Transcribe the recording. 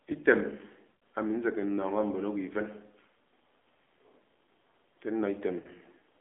Itém ami nséké ññọñgọ mbón ágwo ifén. Nsé ññọ itém